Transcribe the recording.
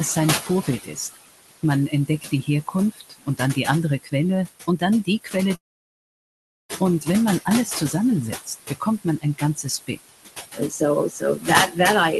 sein Vorbild ist. Man entdeckt die Herkunft und dann die andere Quelle und dann die Quelle, Und wenn man alles zusammensetzt, bekommt man ein ganzes Bild. und